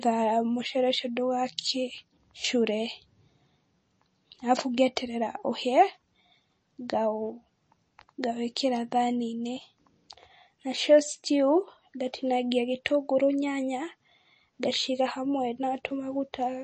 mũcere ũcio ndũgagĩcure. Arabu ngeterera ũhĩe ngawĩkĩra thaani-inĩ. Nacio stew ngatinangia gĩtũngũrũ, nyanya ngaciga hamwe na tũmaguta,